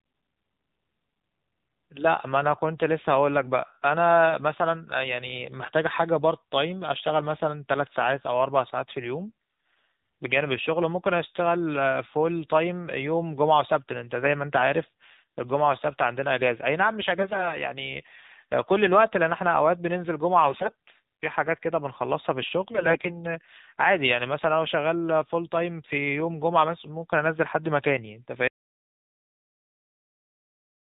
لا ما انا كنت لسه هقول لك بقى انا مثلا آه، يعني محتاجة حاجة بارت تايم اشتغل مثلا 3 ساعات او 4 ساعات في اليوم بجانب الشغل ممكن اشتغل فول تايم يوم جمعة وسبت لأن انت زي ما انت عارف الجمعة والسبت عندنا اجازة اي نعم مش اجازة يعني آه، كل الوقت لان احنا اوقات بننزل جمعة وسبت في حاجات كده بنخلصها في الشغل لكن آه، عادي يعني مثلا لو شغال فول تايم في يوم جمعة مثلا ممكن انزل حد مكاني انت فاهمني